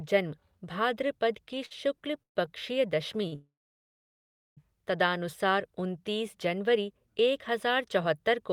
जन्म, भाद्रपद की शुक्ल पक्षीय दशमी, तदानुसार उनतीस, जनवरी एक हजार चौहत्तर को,